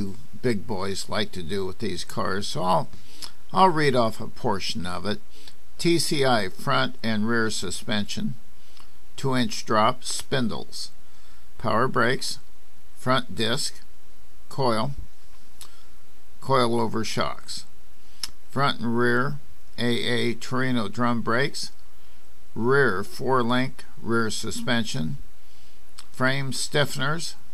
big boys like to do with these cars, so I'll, I'll read off a portion of it. TCI front and rear suspension, 2 inch drop, spindles, power brakes, front disc, coil, coilover shocks, front and rear AA Torino drum brakes, rear four link rear suspension, frame stiffeners,